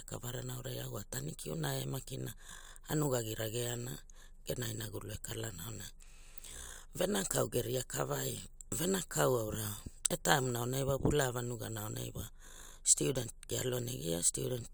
vaikavarana aurai au a tanikiu e makina a nugagiragena gera inagulu e kalana aounai venakau geria kavai venakau aouna e taimuna aunai wa vulaa vanugana aunai wa student ge alu negia student